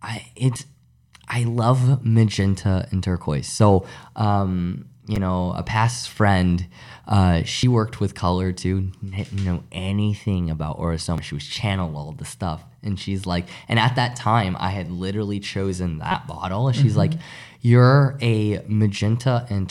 I, it's, I love magenta and turquoise. So, um, you know, a past friend, uh, she worked with color too, didn't know anything about Aura-Soma. She was channel all the stuff. And she's like, and at that time, I had literally chosen that bottle. And she's mm-hmm. like, you're a magenta and